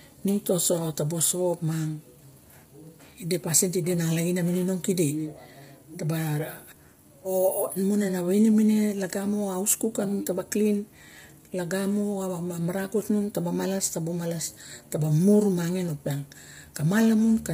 taba osoxa opiang ide pasin tide nalaxin a miniong kide taba o ine a waine mine laga mo xa aus kuk kanung taba klin lagamu xa marago tung ta ba malas taba mu rumangin ka malamun ka